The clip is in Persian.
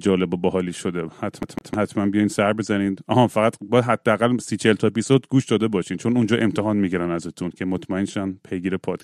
جالب و باحالی شده حتما حتما بیاین سر بزنید آها فقط باید حداقل سی چل تا اپیزود گوش داده باشین چون اونجا امتحان میگیرن ازتون که مطمئن شن پیگیر پادکست